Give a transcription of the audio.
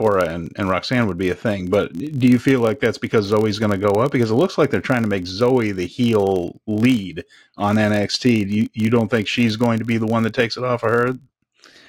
Sakura and, and Roxanne would be a thing, but do you feel like that's because Zoey's going to go up? Because it looks like they're trying to make Zoey the heel lead on NXT. you, you don't think she's going to be the one that takes it off of her?